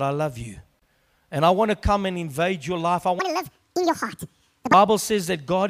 I love you and I want to come and invade your life. I want to live in your heart. The Bible says that God